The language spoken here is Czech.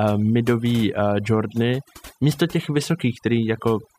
midový uh, Jordany, místo těch vysokých, který jako